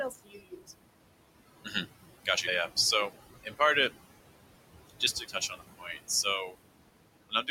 else do you use mm-hmm. gotcha yeah so in part it just to touch on a point so when i'm